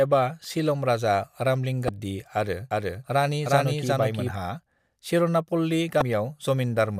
एबा शीलम राजा रामलिंगा रेड्डी आरो रानी जानकी बाईमोनहा सिरनापल्ली गामियाव जमिन्दारमोन।